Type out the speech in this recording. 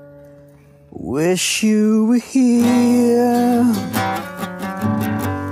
Wish you were here.